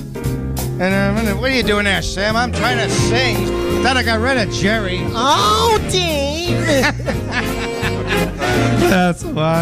And I'm what are you doing there, Sam? I'm trying to sing. Thought I got rid of Jerry. Oh, Dave. That's why